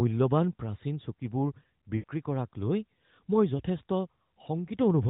মূল্যৱান প্ৰাচীন চকীবোৰ বিক্ৰী কৰাক লৈ মই যথেষ্ট শংকিত অনুভৱ